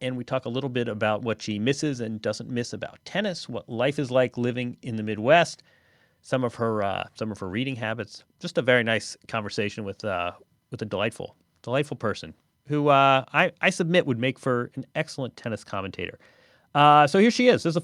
and we talk a little bit about what she misses and doesn't miss about tennis, what life is like living in the Midwest, some of her uh, some of her reading habits. Just a very nice conversation with uh, with a delightful delightful person who uh, I, I submit would make for an excellent tennis commentator. Uh, so here she is. This is a